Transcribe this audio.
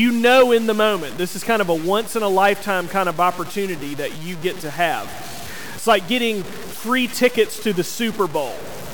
know in the moment, this is kind of a once in a lifetime kind of opportunity that you get to have. It's like getting free tickets to the Super Bowl.